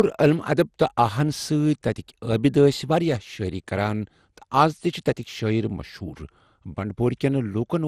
علم اَدب تہٕ آہن سۭتۍ تَتِکۍ عٲبِد ٲسۍ واریاہ شٲعری کَران تہِ اَز تہِ چھِ تَتِکۍ شٲعر مشہوٗر۔ بنٛڈٕپورۍکٮ۪ن لوکَن